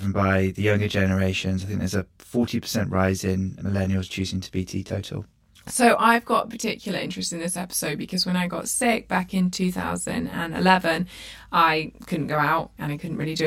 by the younger generations. I think there's a 40% rise in millennials choosing to be teetotal. So I've got particular interest in this episode because when I got sick back in 2011, I couldn't go out and I couldn't really do